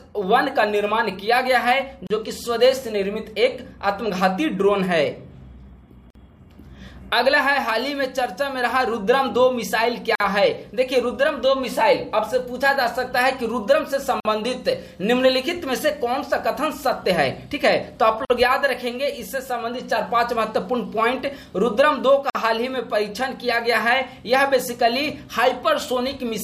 one का निर्माण किया गया है जो कि स्वदेश निर्मित एक आत्मघाती ड्रोन है अगला है हाल ही में चर्चा में रहा रुद्रम दो मिसाइल क्या है देखिए रुद्रम दो मिसाइल आपसे पूछा जा सकता है कि रुद्रम से संबंधित निम्नलिखित में से कौन सा कथन सत्य है ठीक है तो आप लोग याद रखेंगे इससे संबंधित चार पांच महत्वपूर्ण पॉइंट रुद्रम दो का हाल ही में परीक्षण किया गया है यह बेसिकली हाइपरसोनिक